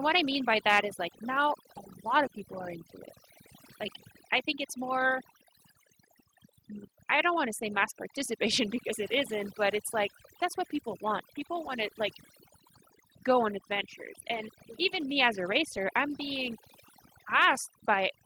what I mean by that is like now a lot of people are into it. Like mm-hmm. I think it's more I don't want to say mass participation because it isn't, but it's like that's what people want. People want to like go on adventures. And yeah. even me as a racer, I'm being asked by